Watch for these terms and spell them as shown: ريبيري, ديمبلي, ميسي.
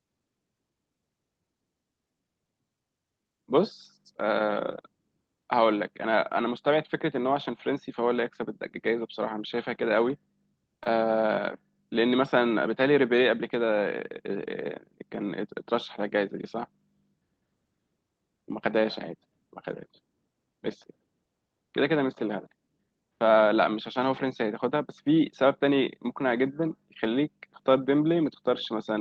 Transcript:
بص أه هقول لك انا انا مستبعد فكره ان هو عشان فرنسي فهو اللي هيكسب الد- الجايزه بصراحه مش شايفها كده قوي أه لان مثلا بيتهيألي ريبيري قبل كده آه، آه، كان ات- اترشح للجائزه دي صح ما خدهاش عادي ما خدهاش ميسي كده كده ميسي اللي فلا مش عشان هو فرنسي هتاخدها بس في سبب تاني مقنع جدا يخليك تختار ديمبلي ما تختارش مثلا